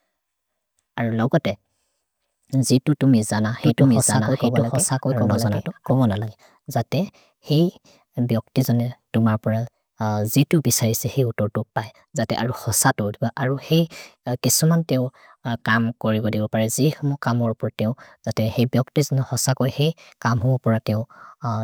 अर् लोगोते जितु तो निजन हे तो होस कोइ को बोले घे। अर् नोजन तो को मो नले घे। ज ते हे भेओक् तिजने तुमप्रोले जितु भि सैसे हे ओ तो तो भए। ज ते अर् होस तो। अर् हे किसुमन्ते वो काम् कोरि बोले घे। पर् जिह् मो काम् हो पो ते वो। ज ते हे भेओक् तिजने हो सक हो हे काम् हो पो रे ते वो।